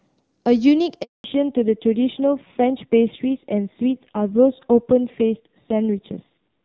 a unique addition to the traditional French pastries and sweets are those open faced sandwiches